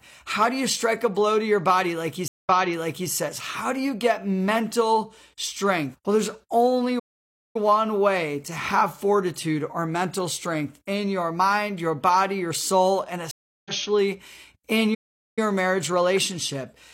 How do you strike a blow to your body, like he says? How do you get mental strength? Well, there's only one way to have fortitude or mental strength in your mind, your body, your soul, and especially in your marriage relationship.